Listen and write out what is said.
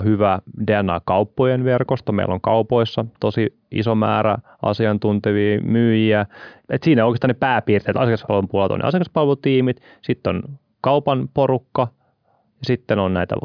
hyvä DNA-kauppojen verkosto. Meillä on kaupoissa tosi iso määrä asiantuntevia myyjiä. Et siinä on oikeastaan ne pääpiirteet. Asiakaspalvelun puolella on ne asiakaspalvelutiimit, sitten on kaupan porukka, sitten on näitä